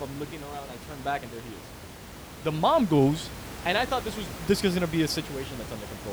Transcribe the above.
I'm looking around. I turn back and there he is. The mom goes, and I thought this was this was gonna be a situation that's under control.